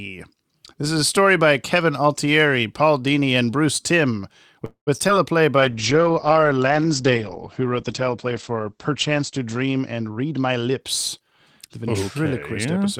This is a story by Kevin Altieri, Paul Dini, and Bruce Timm, with teleplay by Joe R. Lansdale, who wrote the teleplay for Perchance to Dream and Read My Lips, the ventriloquist okay, episode.